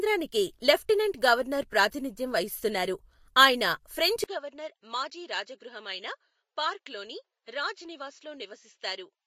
కేంద్రానికి lieutenant governor ప్రాతినిధ్యం వహిస్తున్నారు, ఆయన ఫ్రెంచ్ గవర్నర్ మాజీ రాజగృహము అయిన పార్క్ లోని రాజ్ నివాస్ లో నివసిస్తారు.